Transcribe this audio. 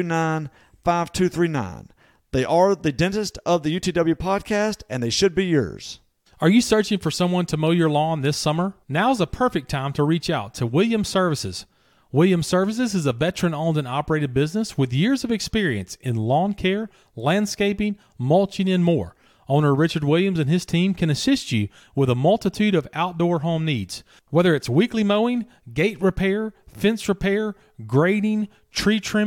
429 5239. They are the dentist of the UTW podcast, and they should be yours. Are you searching for someone to mow your lawn this summer? Now's the perfect time to reach out to Williams Services. Williams Services is a veteran owned and operated business with years of experience in lawn care, landscaping, mulching, and more. Owner Richard Williams and his team can assist you with a multitude of outdoor home needs, whether it's weekly mowing, gate repair, fence repair, grading, tree trimming,